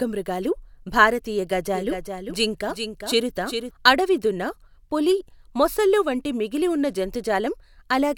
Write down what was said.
ఖడ్గమృగాలు, భారతీయ గజాలు, జింక, చిరుత, అడవిదున్న, పులి, మొసళ్ళు వంటి మిగిలి ఉన్న జంతుజాలం అలాగే